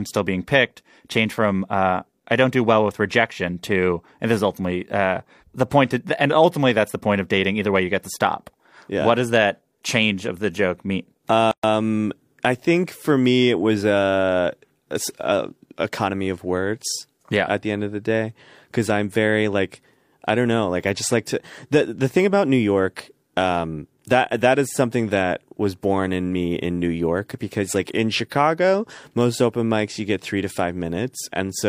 still being picked. Change from uh, I don't do well with rejection to, and this is ultimately uh, the point to, and ultimately that's the point of dating. Either way, you get to stop. Yeah. What does that change of the joke mean? Um, I think for me it was a, a, a economy of words. Yeah. At the end of the day, because I'm very like, I don't know, like I just like to the the thing about New York. Um, that that is something that was born in me in New York because like in Chicago, most open mics you get 3 to 5 minutes and so